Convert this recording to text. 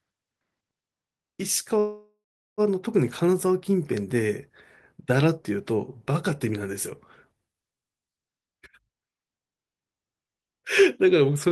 石川の特に金沢近辺で、だらって言うと、バカって意味なんですよ。だから僕そ